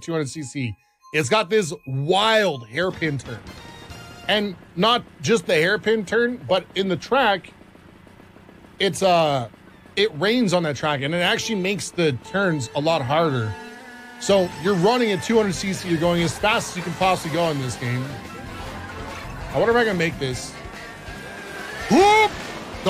200cc. It's got this wild hairpin turn. And not just the hairpin turn, but in the track, it's uh it rains on that track and it actually makes the turns a lot harder. So you're running at 200cc, you're going as fast as you can possibly go in this game. I wonder if I can make this. Whoop!